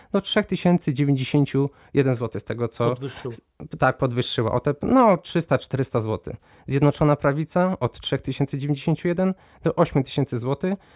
do 3091 zł z tego co... Podwyższył. Tak, podwyższyła. O te, no 300-400 zł. Zjednoczona Prawica od 3091 do 8000 zł.